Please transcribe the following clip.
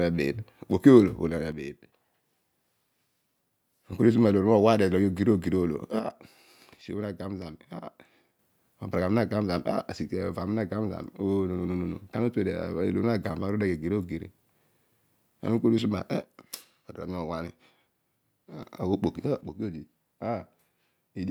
ami nabeebh. Ami usoma aloor ami na agam zani ezo oghi ogir ogir oolo esi obho na gam zamiah. obnaka ami nagam zami ah, aloor o nagam ana oruedio aghi agir ogir. Ana ukodi usuma okpoki odigh ah. edian